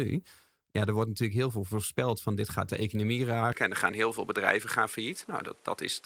nu. Ja, er wordt natuurlijk heel veel voorspeld van dit gaat de economie raken en er gaan heel veel bedrijven gaan failliet. Nou, dat, dat, is,